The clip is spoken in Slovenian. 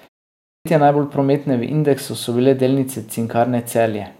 Tretje najbolj prometne v indeksu so bile delnice Cinkarne Celje.